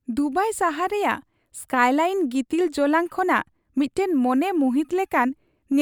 Dubai ᱥᱟᱦᱟᱨ ᱨᱮᱭᱟᱜ ᱥᱠᱟᱭᱼᱞᱟᱭᱤᱱ ᱜᱤᱛᱤᱞ ᱡᱚᱞᱟᱝ ᱠᱷᱚᱱᱟᱜ ᱢᱤᱫᱴᱟᱝ ᱢᱚᱱᱮ ᱢᱩᱦᱤᱛ ᱞᱮᱠᱟᱱ